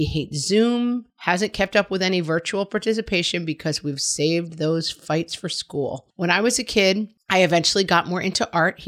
hates Zoom, hasn't kept up with any virtual participation because we've saved those fights for school. When I was a kid, I eventually got more into art. He